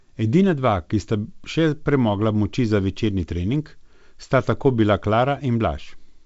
Edina dva, ki sta še premogla moči za večerni trening, sta tako bila Klara in Blaž.